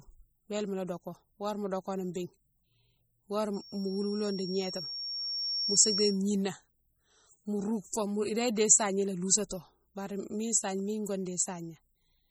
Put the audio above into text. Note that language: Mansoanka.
bélé mola doko, horé mo doko béne, horé mo woulou woulo di gnétima mosa déye gnina mo rouke fo, idé déye sahigna lé lousato bari mine sahigne mine go déye sahigna